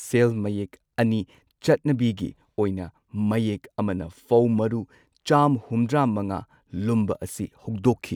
ꯁꯦꯜ ꯃꯌꯦꯛ ꯑꯅꯤ, ꯆꯠꯅꯕꯤꯒꯤ ꯑꯣꯏꯅ ꯃꯌꯦꯛ ꯑꯃꯅ ꯐꯧ ꯃꯔꯨ ꯆꯥꯝꯃ ꯍꯨꯝꯗ꯭ꯔꯥ ꯃꯉꯥ ꯂꯨꯝꯕ ꯑꯁꯤ ꯍꯧꯗꯣꯛꯈꯤ꯫